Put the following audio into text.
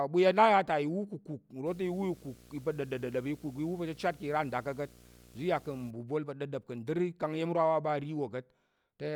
ɓu ya na ya ta iwu kukuk nro i kuk iwu pa̱ ɗəɗa̱p ɗəɗa̱p i kuk iwu pa̱ chichat kang i ra nda ko ka̱t uza̱ i yà ka̱ n bol pa̱ ɗəɗa̱p kang iya̱m iro a ɓa a ri wò ka̱t te